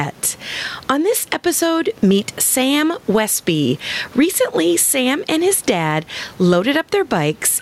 yet? On this episode, meet Sam Westby. Recently, Sam and his dad loaded up their bikes